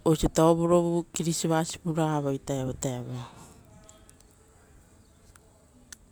ovurovu kirisivasi age-ivara puravoita.